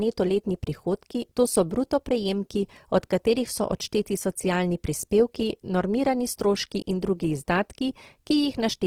neto letni prihodki, to so bruto prejemki, od katerih so odšteti socialni prispevki, normirani stroški in drugi izdatki, ki jih našteva